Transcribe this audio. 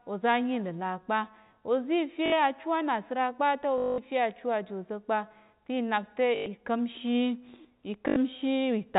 Oza̱ á nyi nləla kpa oza̱ i fe achu ánasəra kpa te fe achu aji oza̱ kpa te i nak te i ka̱mshi yi, i kamshi yi,